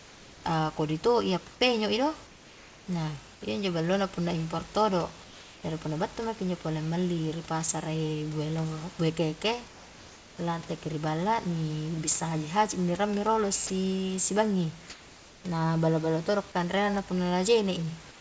a kodi to i a penyo' i do, na iya injo balllona punna impor todo', jari punna battu maki injo pole ammalli ri pasara bue lo bue keke, lanteki ri balla, ni bissa haji'-haji' mi ni ramme rolo si-si bangi, na ballo-ballo todo kanreangna punna la jene' i,